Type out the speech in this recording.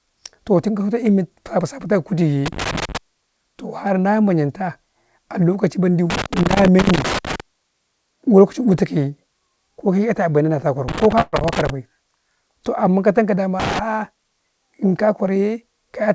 kwara faa kutu yee, toh har na manyan ta a lokaci mendi na tau tu a kwarau, ko ka kwarau ko ka kware bay, toh amman katan kau, dama a'aah in ka kwarau yee, ka 'yata